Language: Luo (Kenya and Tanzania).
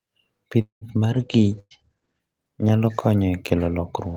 Pith mar kich nyalo konyo e kelo lokruok.